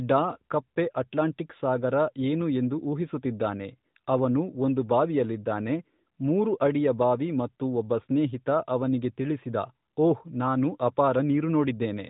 ಡಾ ಕಪ್ಪೆ ಅಟ್ಲಾಂಟಿಕ್ ಸಾಗರ ಏನು ಎಂದು ಊಹಿಸುತ್ತಿದ್ದಾನೆ ಅವನು ಒಂದು ಬಾವಿಯಲ್ಲಿದ್ದಾನೆ. ಮೂರು ಅಡಿಯ ಬಾವಿ ಮತ್ತು ಒಬ್ಬ ಸ್ನೇಹಿತ ಅವನಿಗೆ ತಿಳಿಸಿದ ಓಹ್ ನಾನು ಅಪಾರ ನೀರು ನೋಡಿದ್ದೇನೆ.